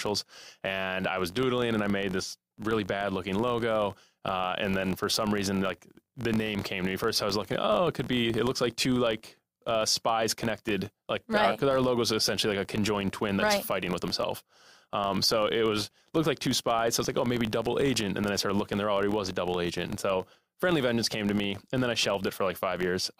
and I was doodling and I made this really bad looking logo. Uh, and then for some reason, like the name came to me first. I was looking, oh, it could be, it looks like two like uh, spies connected, like because uh, right. our, our logo is essentially like a conjoined twin that's right. fighting with himself. Um, so it was looked like two spies. So I was like, oh, maybe double agent. And then I started looking, there already was a double agent. And so Friendly Vengeance came to me, and then I shelved it for like five years.